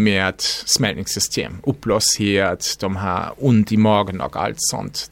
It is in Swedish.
med smältningssystem, upplöshet, de har ont i magen och allt sånt.